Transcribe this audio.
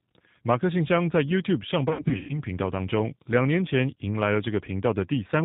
马克信箱在 YouTube 上班可以听频道当中，两年前迎来了这个频道的第三